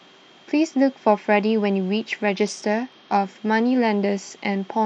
please look for Fredy when you reach Registry of Moneylenders and